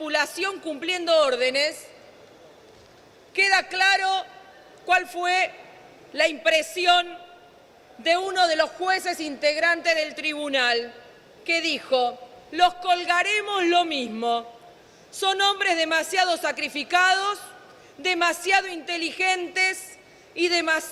manipulación cumpliendo órdenes, queda claro cuál fue la impresión de uno de los jueces integrantes del tribunal, que dijo, los colgaremos lo mismo. Son hombres demasiado sacrificados, demasiado inteligentes y